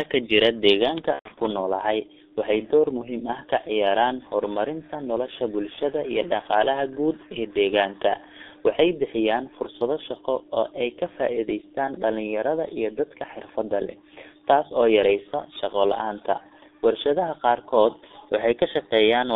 ka jira deegaanka aan ku noolahay waxay door muhiim ah ka ciyaaraan horumarinta nolosha bulshada iyo dhaqaalaha guud ee deegaanka. Waxay bixiyaan fursado shaqo oo ay ka faa’iidaystaan dhalinyarada iyo dadka xirfadaha leh, taas oo yaraysa shaqo la’aanta. Warshadaha qaarkood waxay ka shaqeeyaan